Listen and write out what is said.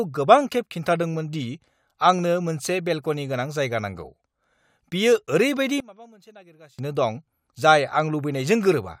गोबां खेब खिन्थादोंमोन दि आंनो मोनसे बेलक'नि गोनां जायगा नांगौ। बियो ओरैबायदि माबा मोनसे नागिरगासिनो दं जाय आं लुबैनायजों गोरोबा।